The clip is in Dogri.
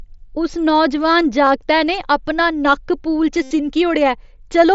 उस नौजवान जागतै ने अपना नक्क पूल च सिनकी ओड़ेआ ऐ। चलो